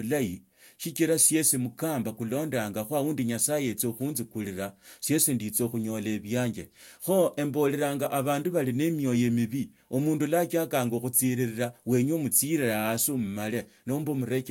bulahi shikila siesi mukamba kulondakho aundi nyasaye yatsakhunzikurira siesi nditsakhunyola ebianje kho emboreranga abandu bali ne emioyo mibi omundu lwa atsiakanga akhusirira wanya omutsiriree hasi omumale